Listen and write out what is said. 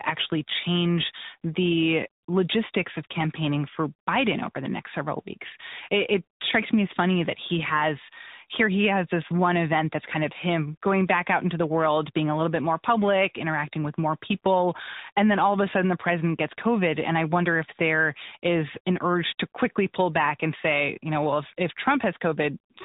actually change the logistics of campaigning for Biden over the next several weeks. It, it, strikes me as funny that he has here he has this one event that's kind of him going back out into the world, being a little bit more public, interacting with more people, and then all of a sudden the president gets COVID. And I wonder if there is an urge to quickly pull back and say, you know, well, if, if Trump has COVID,